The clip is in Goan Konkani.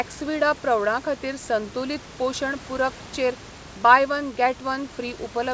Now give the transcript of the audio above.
मैक्सविडा प्रौढां खातीर संतुलित पोशण पूरक चेर 'buy one get one free' उपलब्ध